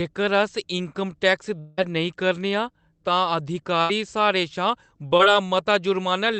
जेकर अस income tax दायर नेईं करने आं, तां अधिकारी साढ़े शा बड़ा मता ज़ुर्माना